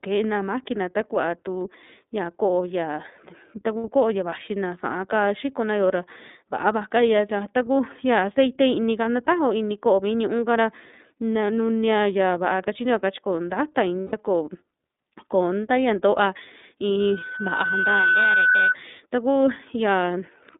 keena maquina takuva tu ya ko'o ya, taku ko'o ya vaxina sa'a kaa xikona yo'ora vaa vakaia yaku ya aceite iinika na tajao ini ko'o mi ñu'uka ra na nunia ya va'a kachiñua ka chi koo ntata inia, ko ko taia ntoa i'i vaa nta toa ra ta takuu xia